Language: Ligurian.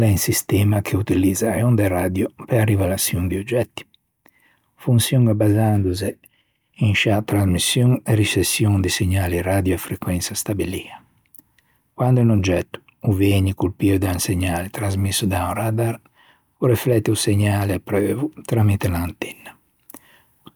l'é un sistema ch'o utilizza e onde radio pe-a rivelaçion di oggetti. Fonçioña basandose in sciâ trasmiscion e riçeçion di segnali radio a-a frequensa stabilia. Quande un oggetto o vëgne corpio da un segnale trasmisso da un radar o reflette o segnale apreuvo tramite unn'antenna. O